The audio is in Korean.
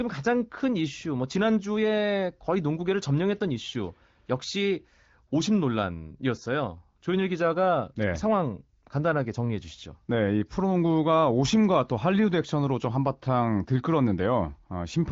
가장 큰 이슈, 뭐 지난주에 거의 농구계를 점령했던 이슈 역시 50 논란이었어요. 조인일 기자가 네. 상황 간단하게 정리해 주시죠. 네, 이 프로농구가 오심과 또 할리우드 액션으로 좀 한바탕 들끓었는데요. 어,